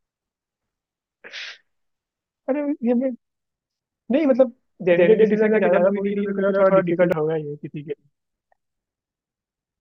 अरे ये मैं नहीं मतलब जेनेलिया डिसूजा की ज्यादा मूवी नहीं है तो मेरे को लगा थोड़ा डिफिकल्ट होगा ये किसी के लिए।